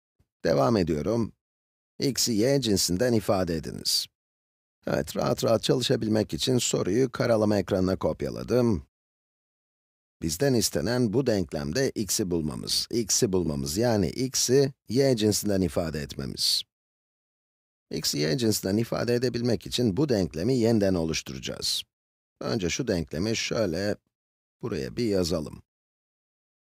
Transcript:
Devam ediyorum. x'i y cinsinden ifade ediniz. Evet, rahat rahat çalışabilmek için soruyu karalama ekranına kopyaladım. Bizden istenen bu denklemde x'i bulmamız, x'i bulmamız yani x'i y cinsinden ifade etmemiz. x'i y cinsinden ifade edebilmek için bu denklemi yeniden oluşturacağız. Önce şu denklemi şöyle buraya bir yazalım.